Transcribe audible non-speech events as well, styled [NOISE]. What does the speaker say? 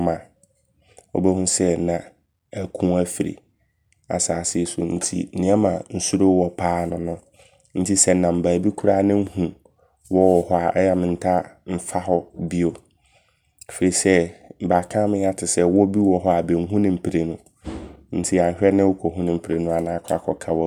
a, wobɛhu sɛ na aaku wo afiri afasaase yi so. Nti neɛ ɛma nsuro wɔ paa no no. Nti sɛ nnam baabi koraa ne nhu wɔ wɔ hɔ a, ɛyɛ a me ntaa mfa hɔ bio. Ɛfiri sɛ baaka ama yɛate sɛ, wɔ bi wɔ hɔ a bɛnhu no mprenu. [NOISE] Nti anhwɛ ne wokɔhu no mprenu a ne akɔka wo